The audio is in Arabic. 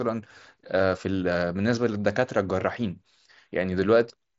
آه، في ال- آه، بالنسبه للدكاتره الجراحين يعني دلوقتي